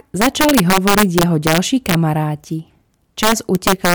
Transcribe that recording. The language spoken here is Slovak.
začali hovoriť jeho ďalší kamaráti. Čas utekal